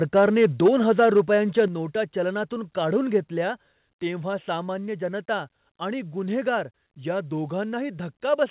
सरकारने दोन हजार रुपयांच्या नोटा चलनातून काढून घेतल्या तेव्हा सामान्य जनता आणि गुन्हेगार या दोघांनाही धक्का